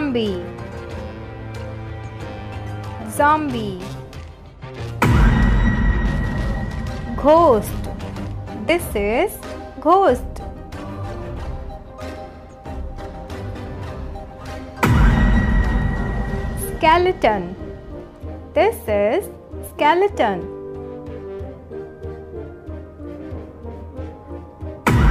zombie. Zombie. Ghost. This is ghost. Skeleton. This is skeleton.